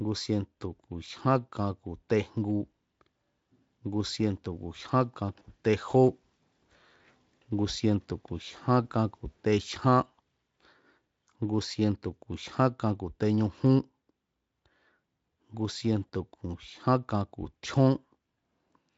ngu sientu̱ ku̱ jyan kan ku̱ tejngu, ngu sientu ku̱ jyánkan ku̱ tejó, ngu sientu̱ ku̱ jyán kan ku̱ tejyán, ngu sientu̱ ku̱ jyán kan ku̱ teñujún, ngu sinetu̱ ku̱ jyán kan tjíón,